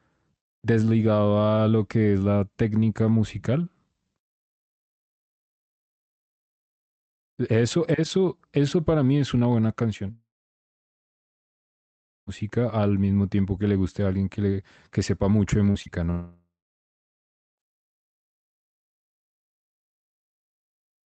desligado a lo que es la técnica musical. Eso, eso, eso para mí es una buena canción. música al mismo tiempo que le guste a alguien que, le, que sepa mucho de música,